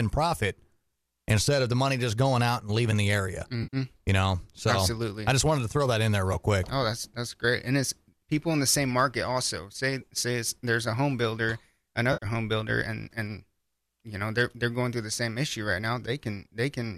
and profit instead of the money just going out and leaving the area. Mm-hmm. You know, so absolutely. I just wanted to throw that in there real quick. Oh, that's that's great, and it's people in the same market also. Say say there's a home builder, another home builder, and and you know they're they're going through the same issue right now. They can they can